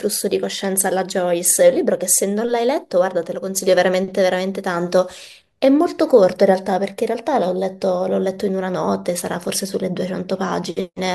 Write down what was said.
flusso di coscienza alla Joyce. È un libro che se non l'hai letto, guarda, te lo consiglio veramente, veramente tanto. È molto corto in realtà, perché in realtà l'ho letto, l'ho letto in una notte, sarà forse sulle 200 pagine.